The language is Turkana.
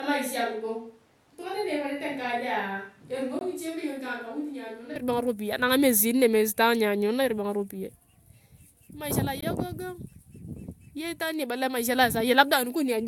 emasha agogong. Ngitunga tani ipanyete ngikasea eringa ngiche ebeyio ngika akaunti nyeanyunua ibere ngaropiyae anang miezi nne miezi tano nyeanyununa ibere be ngaropiyae. Emaisha sai egogong iyong itaan ni ibala emaisha loa saia labda anikon ejok